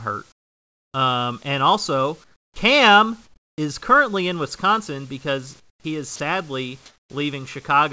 Hurt. Um, and also, Cam is currently in Wisconsin because he is sadly leaving Chicago,